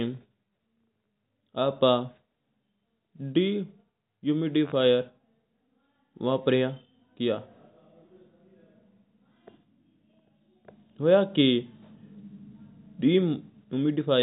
आपा डिह्यूमिडिफायर व्यापारा करा। वा की डिह्यूमिडिफायर